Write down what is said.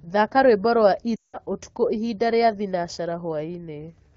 thaka rwĩmbo rwa ũtũkũ ĩhĩnda rĩa thĩnacara hwaĩnĩ